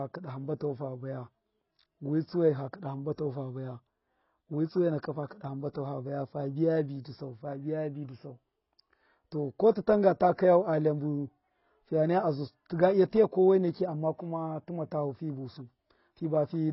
kṫda hṫnbatau fa vaya witsuwaṫ fa kṫda hṫnbatau ha vaya witsuwai naka fa kṫda hambatau fa vaya fa biyabi dṫ sau, fa biyabi dṫ sau to, ko tṫtanga ta kaya a iyabṫ fiya naya azu ṫga iya tiya komerineki amma kuma tṫma tahu fṫ busu, fiba fi-